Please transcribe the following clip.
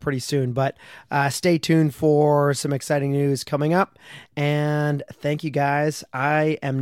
pretty soon. But uh, stay tuned for some exciting news coming up. And thank you, guys. I am